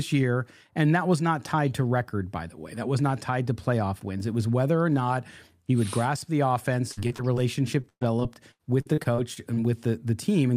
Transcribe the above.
this year, and that was not tied to record, by the way, that was not tied to playoff wins. It was whether or not he would grasp the offense, get the relationship developed with the coach and with the, the team, and